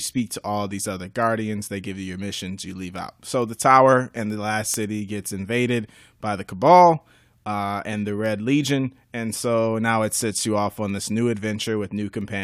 speak to all these other guardians. They give you your missions, you leave out. So the tower and the last city gets invaded by the Cabal uh, and the Red Legion. And so now it sets you off on this new adventure with new